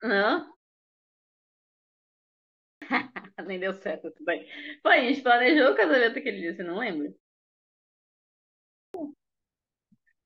Não? Ah, nem deu certo, tudo bem. Pô, a gente planejou o casamento aquele dia, você não lembra? Então.